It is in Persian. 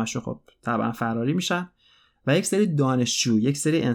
همشون خب طبعا فراری میشن و یک سری دانشجو یک سری